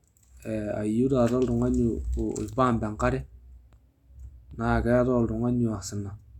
ayeu taata ltungani oipaamp inkare naa keatai oltungani oas ina,